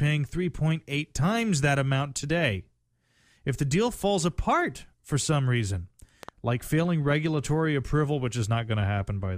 paying 3.8 times that amount today if the deal falls apart for some reason, like failing regulatory approval, which is not going to happen, by